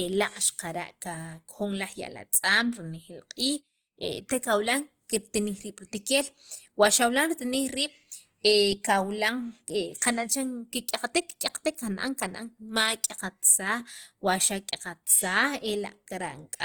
laaq' xaqara' kakoj laj ya'l atz'am renejeel q'iij te kawilan kirtinij riib' ritikel wa xawilan ritinij riib' wa xana'an kik'yaqtek, kik'yaqtek wa ma xak'yatsaj wa xak'yaqatsaj ela' kirb'an